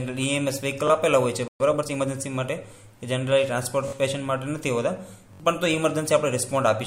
general EMS vehicle આપેલા હોય છે બરાબર છે ઇમરજન્સી માટે કે જનરલી ટ્રાન્સપોર્ટ પેશન્ટ માટે નથી હોતા પણ તો ઇમરજન્સી આપણે રિસ્પોન્ડ આપી